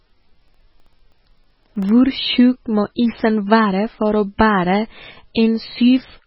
Hvor tjukk må isen være for å bære en 7